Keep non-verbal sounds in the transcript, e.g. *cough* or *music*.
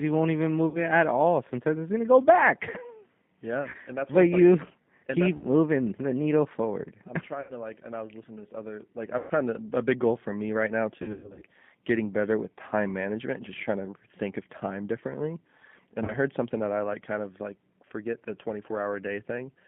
you won't even move at all. Sometimes it's going to go back. Yeah, and that's *laughs* what you like, Keep moving the needle forward. I'm trying to like, and I was listening to this other like, I'm trying to. A big goal for me right now too is like getting better with time management, and just trying to think of time differently. And heard something that I like, kind of like forget the 24 hour day thing.